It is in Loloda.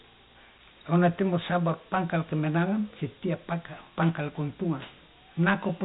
ona temo sabar pangkal kemenangan setiap paka pangkal keuntungan nako